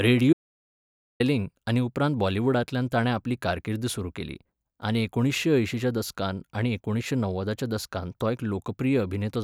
radio modelling आनी उपरांत बॉलिवूडांतल्यान ताणें आपली कारकीर्द सुरू केली, आनी एकुणिशें अंयशींच्या दसकांत आनी एकुणिशें णव्वदाच्या दसकांत तो एक लोकप्रिय अभिनेतो